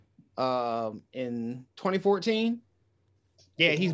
um, in 2014. Yeah, he's